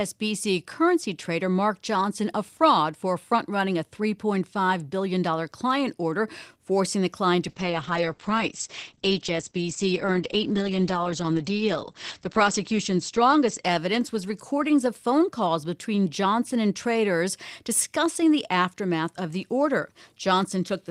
HSBC currency trader Mark Johnson of fraud for front running a $3.5 billion client order, forcing the client to pay a higher price. HSBC earned $8 million on the deal. The prosecution's strongest evidence was recordings of phone calls between Johnson and traders discussing the aftermath of the order. Johnson took the